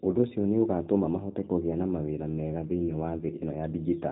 Ũndũ ũcio nĩ ũgatũma mahote kũgĩa na mawĩra mega thĩinĩ wa thĩ ĩno ya digitali.